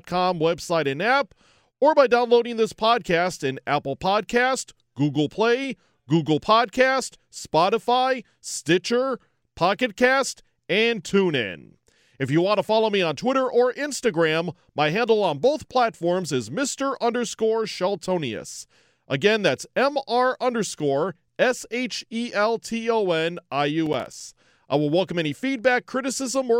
website and app, or by downloading this podcast in Apple Podcast, Google Play, Google Podcast, Spotify, Stitcher, Pocket Cast, and TuneIn. If you want to follow me on Twitter or Instagram, my handle on both platforms is Mr. underscore Sheltonius. Again, that's MR underscore S H E L T O N I U S. I will welcome any feedback, criticism, or